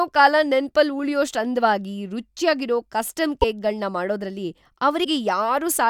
ಕಾಲ ನೆನ್ಪಲ್ ಉಳ್ಯೋಷ್ಟು ಅಂದ್ವಾಗಿ, ರುಚ್ಯಾಗಿರೋ ಕಸ್ಟಮ್‌ ಕೇಕ್‌ಗಳ್ನ ಮಾಡೋದ್ರಲ್ಲಿ ಅವ್ರಿಗೆ ಯಾರೂ